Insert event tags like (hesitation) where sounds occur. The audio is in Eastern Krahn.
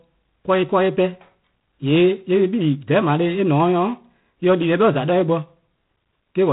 (hesitation) 'de eh 'pehn, :yee' eh 'bili-dih, :dhoror'+ :dao' eh :ne 'weh eh 'ye dii-deh+ dha :za 'do eh bo. Eh-: :korn